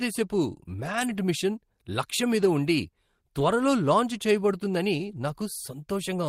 manned mission లక్ష్యం మీద ఉండి, త్వరలో లాంచ్ చేయబడుతుందని నాకు సంతోషంగా